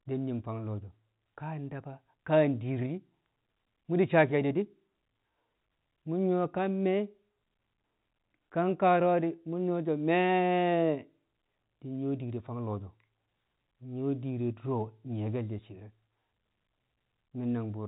di̱ nyi̱m fang lo̱o̱ sho̱ ka daba ka dir di̱ mṵ di̱ saa ke̱e̱di̱ di̱ mṵ nyṵwo̱ ka me̱e̱ ka kaaru̱wa di̱ mṵ nyuwo so̱ me̱ e̱ e̱ di̱ nyṵwo̱ dir re̱ fang lo̱o̱ sho̱ di̱ nyṵwo̱ dir re̱ dṵro̱ nyi̱ye̱ke̱l she̱ shi̱i̱r re̱. Mi̱ nangbṵṵr